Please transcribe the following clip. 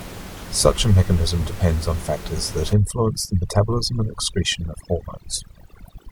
Such a mechanism depends on factors that influence the metabolism and excretion of hormones.